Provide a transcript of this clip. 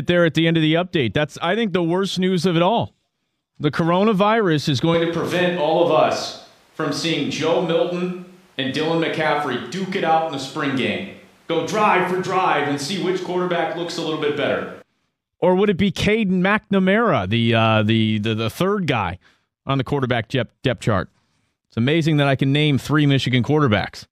there at the end of the update. That's, I think, the worst news of it all. The coronavirus is going to prevent all of us from seeing Joe Milton and Dylan McCaffrey duke it out in the spring game. Go drive for drive and see which quarterback looks a little bit better. Or would it be Cade McNamara, the, uh, the, the, the third guy on the quarterback depth chart? It's amazing that I can name three Michigan quarterbacks.